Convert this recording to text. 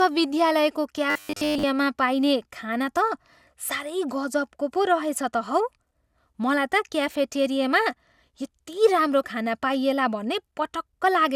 विश्वविद्यालयको क्याफेटेरियामा पाइने खाना त साह्रै गजब पो रहेछ त हौ। मलाई त क्याफेटेरियामा यति राम्रो खाना पाइएला भन्ने पटक्क